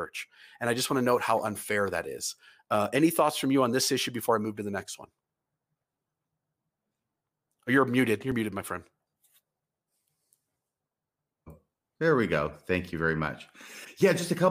church. And I just want to note how unfair that is. Uh, any thoughts from you on this issue before I move to the next one? you're muted. You're muted, my friend. There we go. Thank you very much. Yeah, just a couple